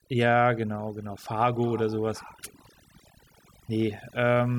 Ja, genau, genau. Fargo oh, oder sowas. Ja, genau. Nee, ähm,